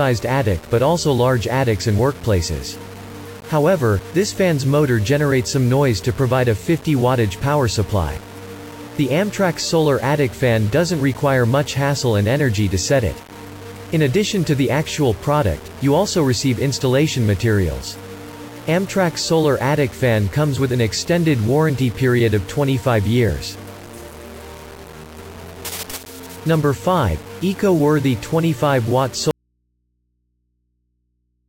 attic but also large attics and workplaces. However, this fan's motor generates some noise to provide a 50 wattage power supply. The Amtrak solar attic fan doesn't require much hassle and energy to set it. In addition to the actual product, you also receive installation materials. Amtrak solar attic fan comes with an extended warranty period of 25 years. Number 5. Eco-worthy 25-watt